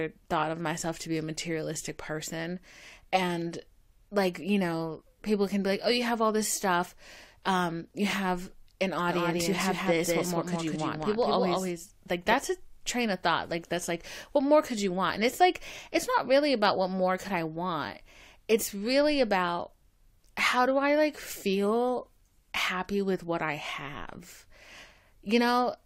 thought of myself to be a materialistic person and like you know people can be like oh you have all this stuff um you have an audience you have this what more could you want people always like that's a train of thought like that's like what more could you want and it's like it's not really about what more could i want it's really about how do i like feel happy with what i have you know